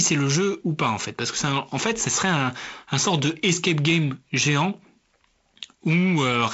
c'est le jeu ou pas en fait. Parce que ça, en fait, ce serait un, un sort de escape game géant où euh,